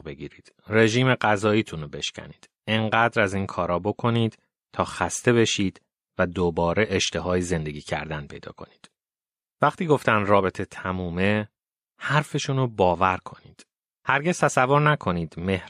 بگیرید. رژیم غذاییتون رو بشکنید. انقدر از این کارا بکنید تا خسته بشید و دوباره اشتهای زندگی کردن پیدا کنید. وقتی گفتن رابطه تمومه، حرفشون رو باور کنید. هرگز تصور نکنید